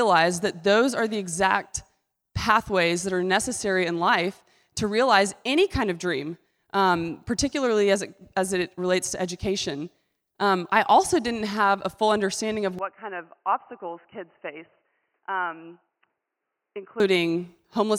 realize that those are the exact pathways that are necessary in life to realize any kind of dream, um, particularly as it, as it relates to education. Um, I also didn't have a full understanding of what kind of obstacles kids face, um, including